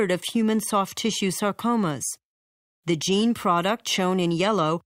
of human soft tissue sarcomas. The gene product shown in yellow